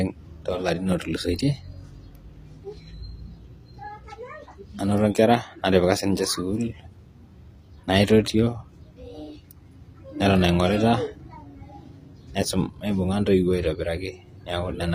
toolarin ootulusoitie anoto inkera natipika sininche sukuul naitotio neton aing'orita, naibung'a intoiwuo aitobiraki neeku nena